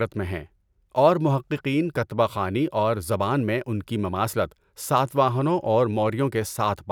میں ہیں، اور محققین کتبہ خوانی اور زبان میں ان کی مماثلت ساتواہنوں اور موریوں کے ساتھ